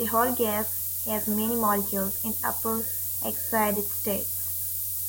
hot gas has many molecules in the upper excited states.